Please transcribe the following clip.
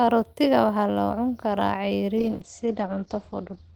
Karootiga waxaa la cuni karaa cayriin sida cunto fudud.